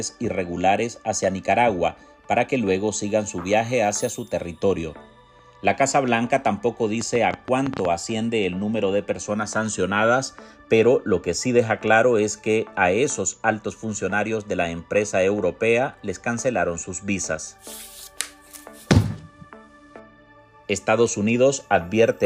irregulares hacia Nicaragua para que luego sigan su viaje hacia su territorio. La Casa Blanca tampoco dice a cuánto asciende el número de personas sancionadas, pero lo que sí deja claro es que a esos altos funcionarios de la empresa europea les cancelaron sus visas. Estados Unidos advierte